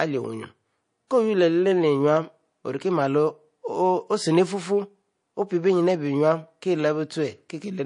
gleh-wunue, ko mieh o'sen-ifupfuh, opie bieyunu kieleh oo,